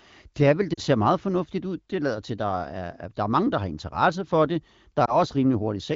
det er vel, det ser meget fornuftigt ud. Det lader til, at der er, der er mange, der har interesse for det. Der er også rimelig hurtig